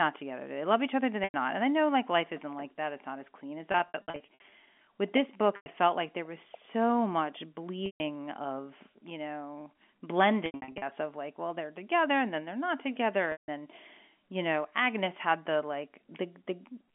not together? Do they love each other? Do they not? And I know like life isn't like that. It's not as clean as that, but like, with this book felt like there was so much bleeding of you know blending i guess of like well they're together and then they're not together then you know, Agnes had the like the the